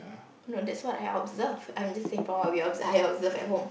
no that's what I observed I'm just saying from my view I observe at home